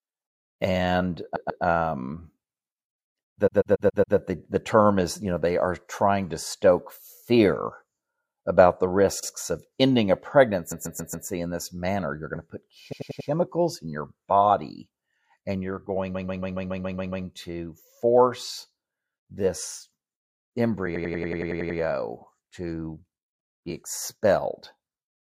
and um, that the, the term is you know they are trying to stoke fear about the risks of ending a pregnancy in this manner you're going to put chemicals in your body and you're going to force this embryo to be expelled